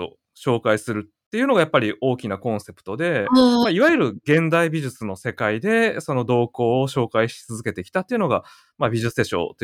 を紹介するっていうのがやっぱり大きなコンセプトで、まあ、いわゆる現代美術の世界でその動向を紹介し続けてきたっていうのが、まあ、美術手帳と